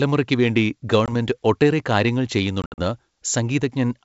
യുവതലമുറയ്ക്കുവേണ്ടി government ഒട്ടേറെ കാര്യങ്ങൾ ചെയ്യുന്നുണ്ടെന്ന് സംഗീതജ്ഞൻ